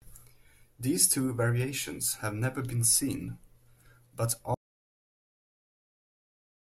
These two variations have never been seen, but are